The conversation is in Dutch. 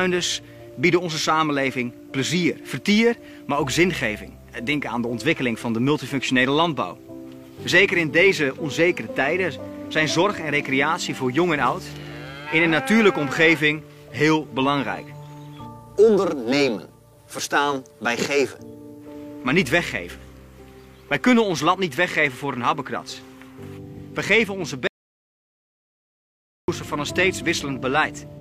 tuinders bieden onze samenleving plezier, vertier, maar ook zingeving. Denk aan de ontwikkeling van de multifunctionele landbouw. Zeker in deze onzekere tijden zijn zorg en recreatie voor jong en oud in een natuurlijke omgeving heel belangrijk. Ondernemen, verstaan wij geven. Maar niet weggeven. Wij kunnen ons land niet weggeven voor een habbekrats. We geven onze beste dagkoersen van een steeds wisselend beleid.